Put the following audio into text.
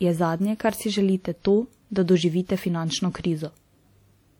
je zadnje, kar si želite, to, da doživite finančno krizo.